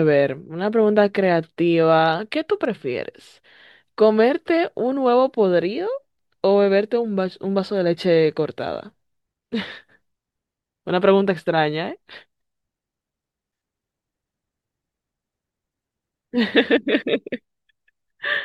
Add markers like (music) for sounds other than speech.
ver. Una pregunta creativa. ¿Qué tú prefieres? ¿Comerte un huevo podrido o beberte un, vas- un vaso de leche cortada? Una pregunta extraña, ¿eh? (laughs)